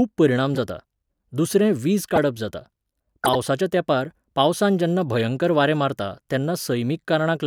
खूब परिणाम जाता. दुसरें, वीज काडप जाता. पावसाच्या तेंपार, पावसान जेन्ना भंयकर वारें मारता तेन्ना सैमीक कारणांक